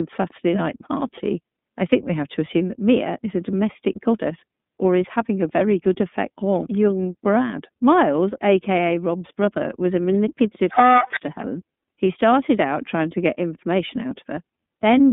Saturday night party, I think we have to assume that Mia is a domestic goddess or is having a very good effect on young Brad. Miles, aka Rob's brother, was a manipulative to Helen. He started out trying to get information out of her, then